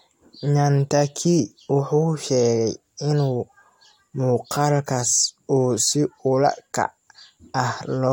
Nyantakyi wuxuu sheegay in muuqaalkaas uu si ula kac ah loo